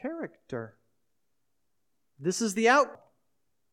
character. This is the outcome.